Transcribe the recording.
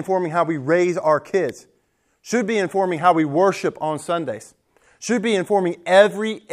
informing how we raise our kids, should be informing how we worship on Sundays, should be informing every